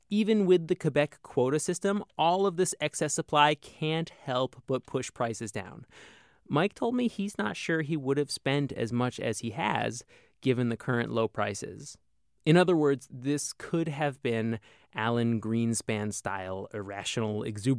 Even with the Quebec quota system, all of this excess supply can't help but push prices down. Mike told me he's not sure he would have spent as much as he has given the current low prices. In other words, this could have been Alan Greenspan style irrational